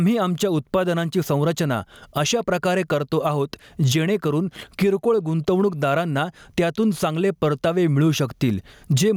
आम्ही आमच्या उत्पादनांची संरचना अशाप्रकारे करतो आहोत, जेणेकरुन, किरकोळ गुंतवणूकदारांना त्यातून चांगले परतावे मिळू शकतील, जे